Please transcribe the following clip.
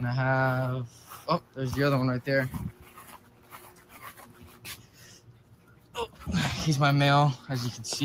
I have, oh, there's the other one right there. Oh, he's my male, as you can see.